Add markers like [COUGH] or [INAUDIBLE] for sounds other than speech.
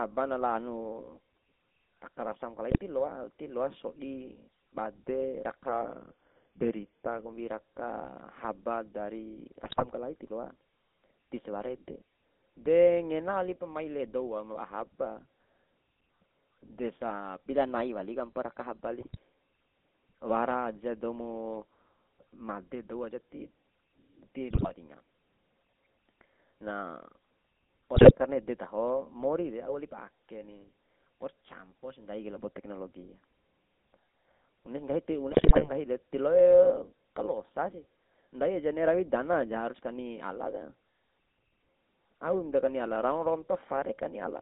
habana lahanu, aka rasa makalai, tiloa tiloa sodi bade, raka, derita kombi, raka haba dari rasa makalai tiloa, tiswara ede. De ngena walipa maile dou ma wa'a haba. Desa pila nai waliku ampo raka haba wali, wara aja doumu made dou aja ti- ti loa ringaku. Na ole karena ede taho morire au walip akeni waru camposi ndaike labo tehnologi, bunesi nggahiti bunesi loam nggahide tiloa [UNINTELLIGIBLE] kalosasi, ndai aja ne'e rawi dana ja harus kani alat. Aum dakani ala, rau ronto fare kani alat,